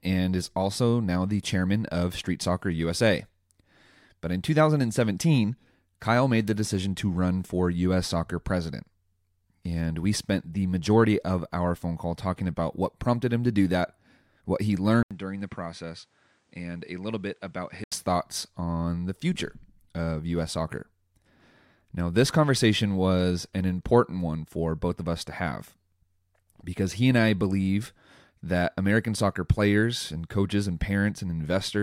and is also now the chairman of Street Soccer USA. But in 2017, Kyle made the decision to run for U.S. soccer president. And we spent the majority of our phone call talking about what prompted him to do that, what he learned during the process, and a little bit about his thoughts on the future of U.S. soccer. Now, this conversation was an important one for both of us to have because he and I believe that American soccer players and coaches and parents and investors